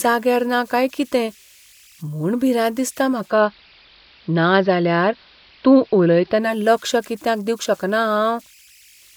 जाग्यार ना काय कितें म्हूण भिरांत दिसता म्हाका, नाजाल्यार तूं उलयतना लक्ष कित्याक दिवंक शकना हांव?